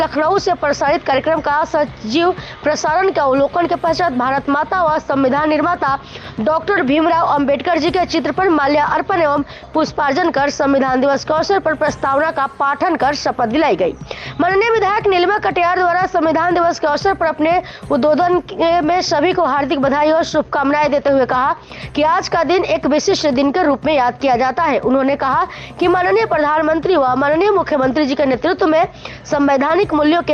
लखनऊ से प्रसारित कार्यक्रम का सजीव प्रसारण के अवलोकन के पश्चात भारत माता व संविधान निर्माता डॉक्टर भीमराव अम्बेडकर जी के चित्र पर पर माल्या अर्पण एवं पुष्पार्जन कर संविधान दिवस के अवसर पर प्रस्तावना का पाठन कर शपथ दिलाई गई माननीय विधायक नीलमा कटियार द्वारा संविधान दिवस के अवसर पर अपने उद्बोधन में सभी को हार्दिक बधाई और शुभकामनाएं देते हुए कहा कि आज का दिन एक विशिष्ट दिन के रूप में याद किया जाता है उन्होंने कहा कि माननीय प्रधानमंत्री व माननीय मुख्यमंत्री जी के नेतृत्व में संवैधानिक मूल्यों